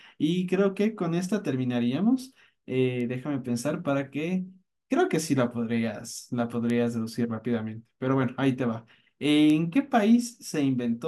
y creo que con esta terminaríamos. Eh, déjame pensar para que, creo que sí la podrías, la podrías deducir rápidamente, pero bueno, ahí te va. ¿En qué país se inventó